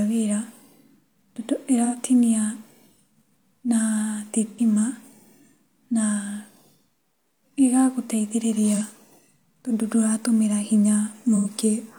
wĩra tondũ ĩratinia na thitima na ĩgagũteithĩrĩria tondũ ndũratũmĩra hinya mũingĩ